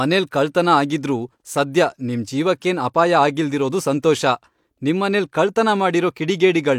ಮನೆಲ್ ಕಳ್ತನ ಆಗಿದ್ರೂ ಸದ್ಯ ನಿಮ್ ಜೀವಕ್ಕೇನ್ ಅಪಾಯ ಆಗಿಲ್ದಿರೋದು ಸಂತೋಷ, ನಿಮ್ಮನೆಲ್ ಕಳ್ತನ ಮಾಡಿರೋ ಕಿಡಿಗೇಡಿಗಳ್ನ